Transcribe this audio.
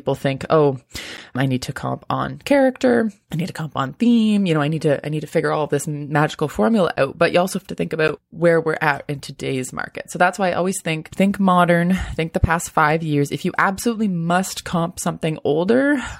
people think, oh, I need to comp on character. I need to comp on theme. You know, I need to, I need to figure all of this magical formula out. But you also have to think about where we're at in today's market. So that's why I always think, think modern, think the past five years. If you absolutely must comp something older,